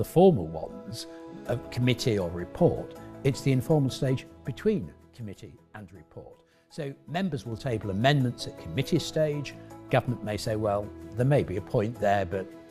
formal ones, a committee or report, it's the informal stage between committee and report. So members will table amendments at committee stage, government may say, well, there may be a point there, but